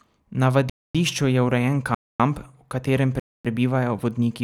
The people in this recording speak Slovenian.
Na vadišču je urejen kamp, v katerem prebivajo vodniki